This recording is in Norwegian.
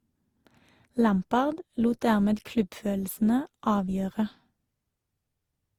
Lampard lot dermed klubbfølelsene avgjøre.